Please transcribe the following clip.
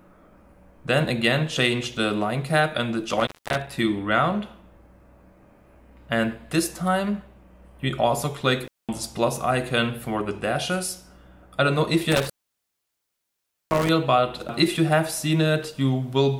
Then again change the line cap and the joint to round. And this time you also click this plus icon for the dashes. I don't know if you but if you have seen it, you will